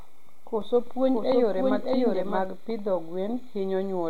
Koso puonj e yore mtinde mag pidho gwen hinyo nyuolo